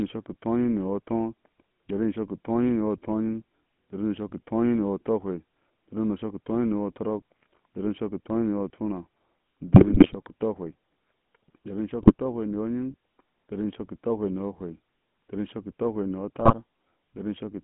ni shɔk i utóóanyiŋ ni yɔ ató. u dari ni shɔk i utóóanyiŋ ni yɔutooanyiŋ. u dari ni shɔk i utóóanyiŋ ni yɔutɔɔahwɛi. u dari ni shɔk i utóóanyiŋ ni yɔ utɔrɔk. u dari ni shɔk i utóóanyiŋ ni yɔuttuuraa, u dari ni shɔk i utɔɔahwei, u dari ni shɔk i utɔɔahwei ni yɔ anyiŋ, u dari ni shɔk i utɔɔahwei ni yɔ ahwei, u dari ni shɔk i utɔɔahwei ni yɔ atar, u dari ni shɔk i